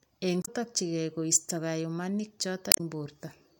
Eng'set kotorchingei koisto kayumanik chotok eng' borto